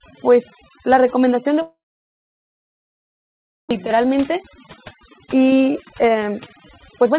pues la recomendación de literalmente. Y em, pues bueno,